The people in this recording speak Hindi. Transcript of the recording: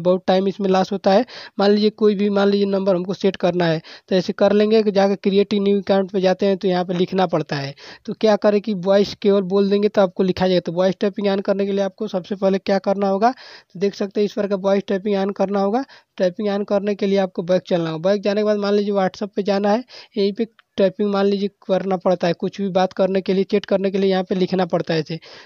बहुत टाइम इसमें लॉस होता है मान लीजिए कोई भी मान लीजिए नंबर हमको सेट करना है तो ऐसे कर लेंगे कि जाकर क्रिएटिव न्यू अकाउंट पर जाते हैं तो यहाँ पर लिखना पड़ता है तो क्या करें कि वॉइस केवल बोल देंगे तो आपको लिखा जाएगा तो वॉइस टाइपिंग ऑन करने के लिए आपको सबसे पहले क्या करना होगा तो देख सकते हैं इस पर का वॉइस टाइपिंग ऑन करना होगा टाइपिंग ऑन करने के लिए आपको बैक चलना होगा बैक जाने के बाद मान लीजिए व्हाट्सअप पर जाना है यहीं पर टाइपिंग मान लीजिए करना पड़ता है कुछ भी बात करने के लिए चेट करने के लिए यहाँ पे लिखना पड़ता है ऐसे